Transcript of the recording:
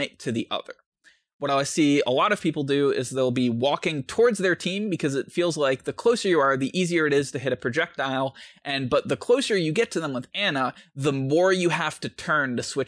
to the other. What I see a lot of people do is they'll be walking towards their team because it feels like the closer you are, the easier it is to hit a projectile. And but the closer you get to them with Ana, the more you have to turn to switch